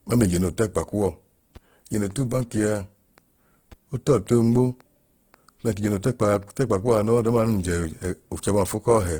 Mẹml'ije noo t'ẹkpa kuwọ ije noo t'ubanki a otọọtoo nmo ije noo t'ẹkpaa t'ẹkpa kuwọ a ya ọdọma ya nun jo chabọ mafu k'ọhẹ